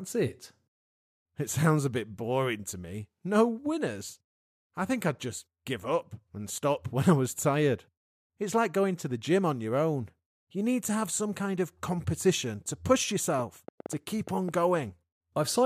it. It sounds a bit boring to me. No winners. I think I'd just give up and stop when I was tired. It's like going to the gym on your own. You need to have some kind of competition to push yourself, to keep on going. I've signed